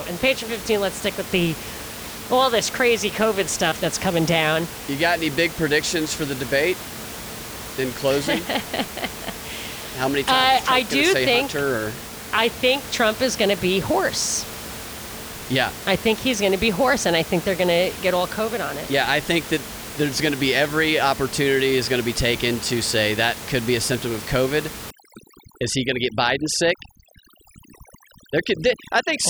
in the Patreon 15, let's stick with the all this crazy COVID stuff that's coming down. You got any big predictions for the debate in closing? How many times uh, Trump I do think, Hunter? Or? I think Trump is going to be hoarse. Yeah. I think he's going to be hoarse, and I think they're going to get all COVID on it. Yeah, I think that there's going to be every opportunity is going to be taken to say that could be a symptom of COVID. Is he going to get Biden sick? There could, I think